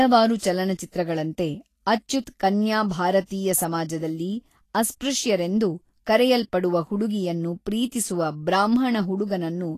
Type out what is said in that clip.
ಹಲವಾರು ಚಲನಚಿತ್ರಗಳಂತೆ, ಅಚ್ಯುತ್ ಕನ್ಯಾ ಭಾರತೀಯ ಸಮಾಜದಲ್ಲಿ ಅಸ್ಪೃಶ್ಯರೆಂದು ಕರೆಯಲ್ಪಡುವ ಹುಡುಗಿಯನ್ನು ಪ್ರೀತಿಸುವ ಬ್ರಾಹ್ಮಣ ಹುಡುಗನನ್ನು